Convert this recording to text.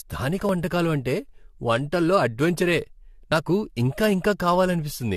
స్థానిక వంటకాలు అంటే వంటల్లో అడ్వెంచరే, నాకు ఇంకా ఇంకా కావాలనిపిస్తుంది.